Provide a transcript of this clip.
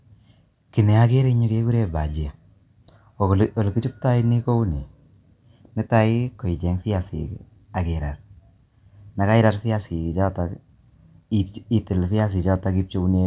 kiy neagere engyu kegure bajia, Ko olekichoptoi ni kouni, netai koichey viasik akirar, Yekairar viasikchotok itil viasichotok ipcheune